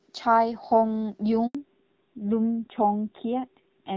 Chai Hon Yoong Lim Chong Keat and